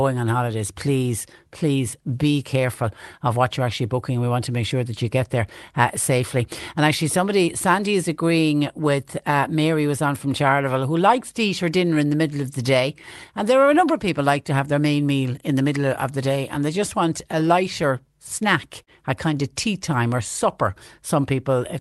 going on holidays, please, please be careful of what you're actually booking. We want to make sure that you get there uh, safely. And actually, somebody, Sandy is agreeing with uh, Mary, was on from Charleville, who likes to eat her dinner in the middle of the day. And there are a number of people like to have their main meal in the the middle of the day and they just want a lighter snack, a kind of tea time or supper, some people eh,